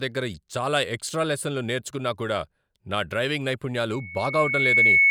దగ్గర చాలా ఎక్స్ట్రా లెసన్లు నేర్చుకున్నా కూడా నా డ్రైవింగ్ నైపుణ్యాలు బాగవటం లేదని